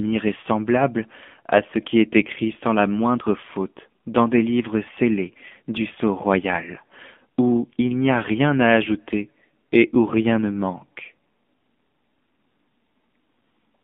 venir est semblable à ce qui est écrit sans la moindre faute dans des livres scellés du sceau royal, où il n'y a rien à ajouter et où rien ne manque.